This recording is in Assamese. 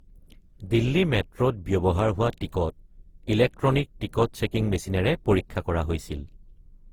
দিল্লী মেট্ৰ’ত ব্যৱহাৰ হোৱা টিকট ইলেক্ট্ৰনিক টিকট চেকিং মেচিনেৰে পৰীক্ষা কৰা হৈছিল ।